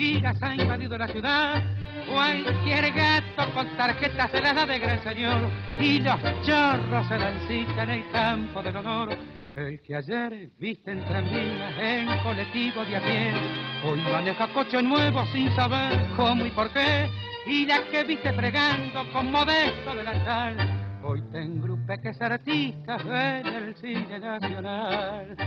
ha invadido la ciudad. Cualquier gato con tarjeta se la da de gran señor y los chorros se lancitan en el campo del honor. El que ayer viste en tranvías, en colectivo de a pie, hoy maneja coche nuevo sin saber cómo y por qué, y la que viste fregando con modesto delantal, hoy tengo peques artistas ven el cine nacional,